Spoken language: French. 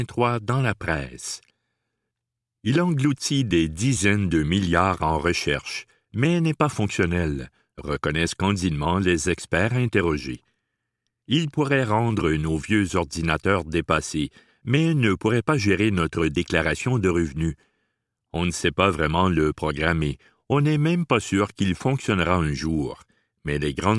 dans la presse. Il engloutit des dizaines de milliards en recherche, mais n'est pas fonctionnel, reconnaissent candidement les experts interrogés. Il pourrait rendre nos vieux ordinateurs dépassés, mais ne pourrait pas gérer notre déclaration de revenus. On ne sait pas vraiment le programmer, on n'est même pas sûr qu'il fonctionnera un jour mais les grandes